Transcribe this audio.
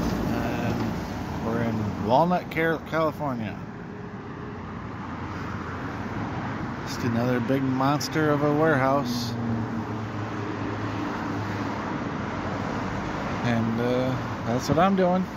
And we're in Walnut, California. Just another big monster of a warehouse. And uh, that's what I'm doing